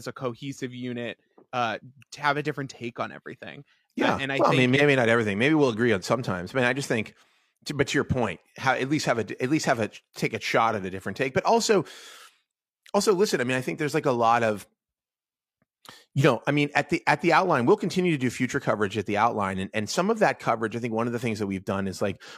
as a cohesive unit, uh, to have a different take on everything. Yeah, uh, and I, well, I mean, maybe not everything. Maybe we'll agree on sometimes. I mean, I just think. To, but to your point, how at least have a at least have a take a shot at a different take, but also also listen. I mean, I think there's like a lot of you know, I mean, at the at the outline, we'll continue to do future coverage at the outline, and and some of that coverage. I think one of the things that we've done is like